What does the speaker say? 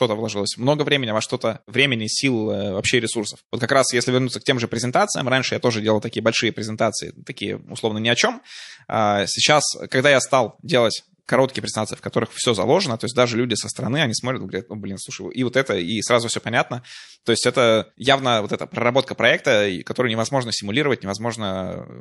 что-то вложилось. Много времени, во что-то времени, сил, э, вообще ресурсов. Вот как раз если вернуться к тем же презентациям, раньше я тоже делал такие большие презентации, такие условно ни о чем. А сейчас, когда я стал делать короткие презентации, в которых все заложено, то есть даже люди со стороны, они смотрят, говорят, ну, блин, слушай, и вот это, и сразу все понятно. То есть это явно вот эта проработка проекта, которую невозможно симулировать, невозможно э,